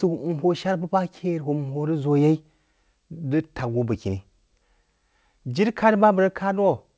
ʒəu n hō shar ba kē hō n hō rəg ʒō yeí rəg tak wú bəgkiní. Jiri-karí ba bəg rəg kād wū,